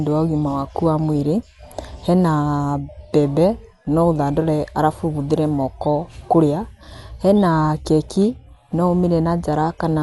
ũndũ wa ũgima waku wa mwĩrĩ, hena mbembe, no ũthandũre arabu ũhũthĩre moko kũrĩa. Hena keki, no ũmĩrĩe na njara kana